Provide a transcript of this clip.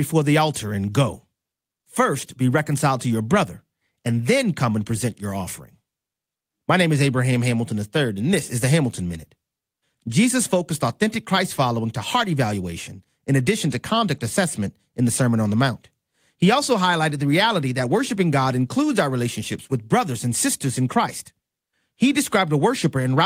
before the altar and go. First, be reconciled to your brother, and then come and present your offering. My name is Abraham Hamilton III, and this is the Hamilton Minute. Jesus focused authentic Christ following to heart evaluation, in addition to conduct assessment in the Sermon on the Mount. He also highlighted the reality that worshiping God includes our relationships with brothers and sisters in Christ. He described a worshiper en